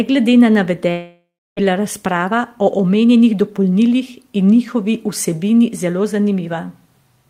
glede na navedeno bila razprava o omenjenih dopolnilih in njihovi vsebini zelo zanimiva.